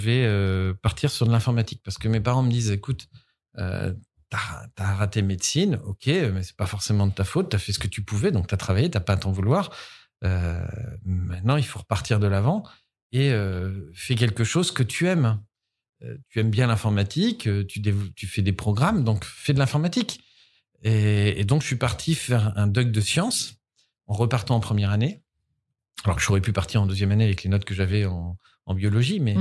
vais euh, partir sur de l'informatique. Parce que mes parents me disent, écoute, euh, t'as as raté médecine, ok, mais c'est pas forcément de ta faute. T'as fait ce que tu pouvais, donc t'as travaillé, t'as pas à t'en vouloir. Euh, maintenant, il faut repartir de l'avant et fais quelque chose que tu aimes. tu aimes bien l'informatique, tu, tu, fais des programmes, donc fais de l'informatique. Et, et donc, je suis parti faire un doc de sciences en repartant en première année. Alors que j'aurais pu partir en deuxième année avec les notes que j'avais en, biologie, mais